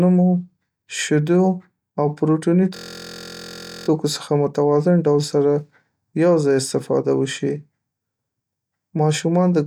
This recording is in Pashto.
غنمو، شیدو او پروټیني توکو څخه متوازن ډول سره یوځای استفاده وشي. ماشومان د